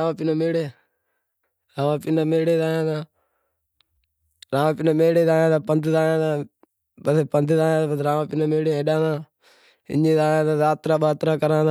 راماپیر رے میڑے، راماپیر رے میڑے زاواں تا، راماپیر رے میڑے زایاں تا پندہ زایاں تا، پسے راماپیر رے میڑے ایئں زاترا باترا کراں تا